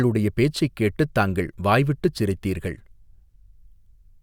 இவர்களுடைய பேச்சைக் கேட்டுத் தாங்கள் வாய் விட்டுச் சிரித்தீர்கள்.